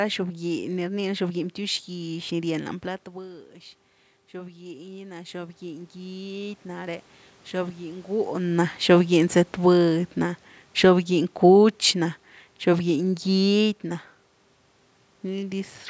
xob giny ni rnin xob giny btywx gyx ni rien lany plat bhëx, xob giny gy na, xo0b giny gidy nare, xob giny gún na, xob giny zëtbudy na, xob giny cuch na, xob giny gidy na, ni dis